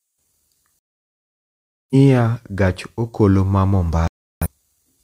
manyiya gach okoloma mombasa